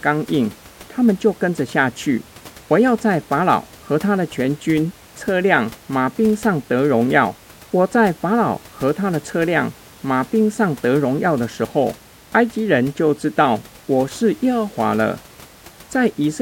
刚硬，他们就跟着下去。我要在法老和他的全军。”车辆马兵上得荣耀。我在法老和他的车辆马兵上得荣耀的时候，埃及人就知道我是耶和华了。在以色